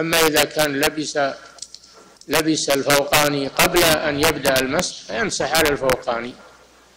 أما إذا كان لبس لبس الفوقاني قبل أن يبدأ المسح فيمسح على الفوقاني